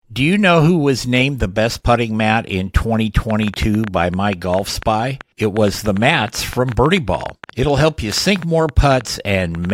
Do you know who was named the best putting mat in 2022 by My Golf Spy? It was the mats from Birdie Ball. It'll help you sink more putts and